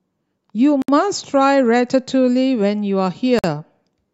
you must try Ratatouille when you are here